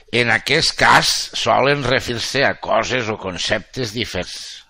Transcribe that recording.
En aquest cas solen referir-se a coses o conceptes diferents.